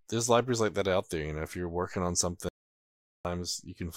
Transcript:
there's libraries like that out there. You know, if you're working on something, sometimes you can